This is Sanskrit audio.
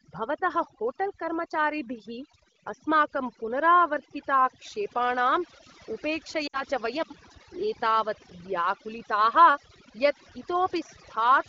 भवतः होटेल्कर्मचारिभिः अस्माकं पुनरावर्तिताक्षेपाणां उपेक्षया च वयम् एतावत् व्याकुलिताः यत् इतोपि स्थातुं